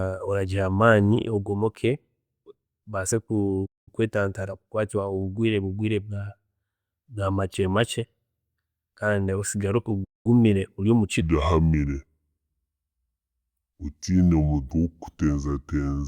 oragira amaani ogomoke obaase kwetantara kukwatibwa omubwiire bwamaani makye makye kandi osigare ogumire ori omukiga ahamire, otiine omuntu wokukutenza tenza, waaba